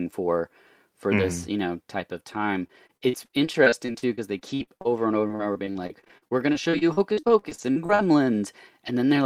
for for mm. this, mm-hmm. you know, type of time. It's interesting too because they keep over and over and over being like, "We're going to show you Hocus Pocus and Gremlins," and then they're